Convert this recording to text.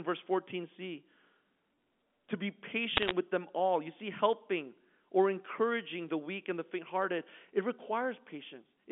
verse 14c, to be patient with them all. You see, helping or encouraging the weak and the faint hearted. It requires patience,